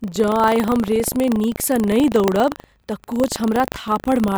जँ आइ हम रेसमे नीकसँ नहि दौड़ब तऽ कोच हमरा थापड़